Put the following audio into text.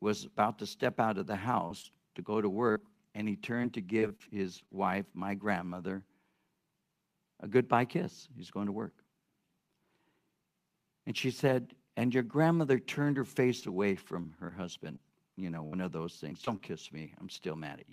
was about to step out of the house to go to work, and he turned to give his wife, my grandmother, a goodbye kiss. He's going to work. And she said, And your grandmother turned her face away from her husband. You know, one of those things. Don't kiss me. I'm still mad at